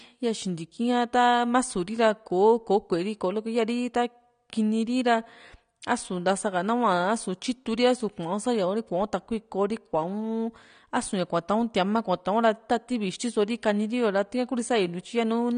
xintiki a ta masu ri ra kò´o ko kue ri ko loko ri ya ri ta kini ri ra a´su ntasa ka nahua a´su tyitu ri asu kua´u sa´ya uri kuau takui ko´ri kua´un asu ña kua ta´un tiama kua ta´un ra tivi ixti so´ri kani ri yo´ra tika kuu ri saayu yu tyi nanu